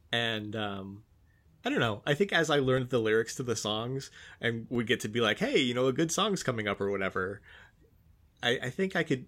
And um, I don't know. I think as I learned the lyrics to the songs and would get to be like, hey, you know, a good song's coming up or whatever. I, I think I could